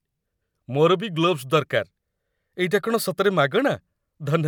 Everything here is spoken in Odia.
ମୋର ବି ଗ୍ଲୋଭସ୍ ଦରକାର । ଏଇଟା କ'ଣ ସତରେ ମାଗଣା?